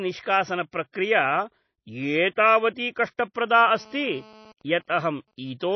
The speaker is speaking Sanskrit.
निष्कासनप्रक्रिया एतावती कष्टप्रदा अस्ति यत् अहं